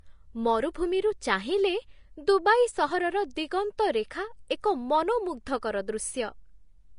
ମରୁଭୂମିରୁ ଚାହିଁଲେ, ଦୁବାଇ ସହରର ଦିଗନ୍ତରେଖା ଏକ ମନୋମୁଗ୍ଧକର ଦୃଶ୍ୟ।